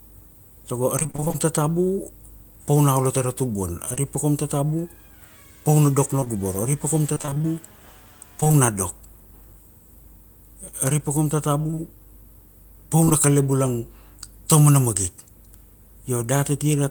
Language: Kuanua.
Tago ari pa kaum ta tabu, pa una olo tara tubuan. Ari pa kaum ta tabu, pau na dok na guboro. Ari pa kaum ta tabu, pau na dok. Ari pa kaum ta tabu, pau na kale bulang, taumana magit. Io dat ati ra